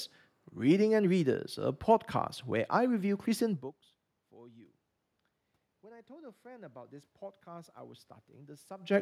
Reading and Readers, a podcast where I review Christian books for you. When I told a friend about this podcast I was starting, the subject